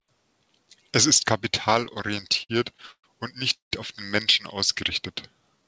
Es ist kapitalorientiert und nicht auf den Menschen ausgerichtet.